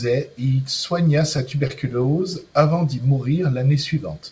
y soigna sa tuberculose, avant d'y mourir l'année suivante.